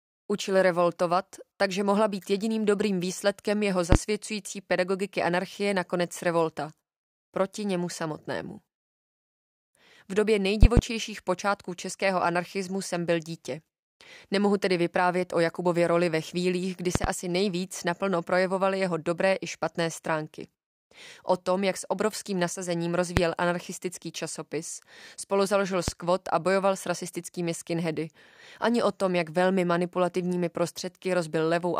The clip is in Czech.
Učil revoltovat, takže mohla být jediným dobrým výsledkem jeho zasvěcující pedagogiky anarchie nakonec revolta. Proti němu samotnému. V době nejdivočejších počátků českého anarchismu jsem byl dítě. Nemohu tedy vyprávět o Jakubově roli ve chvílích, kdy se asi nejvíc naplno projevovaly jeho dobré i špatné stránky. O tom, jak s obrovským nasazením rozvíjel anarchistický časopis, spoluzaložil skvot a bojoval s rasistickými skinheady. Ani o tom, jak velmi manipulativními prostředky rozbil levou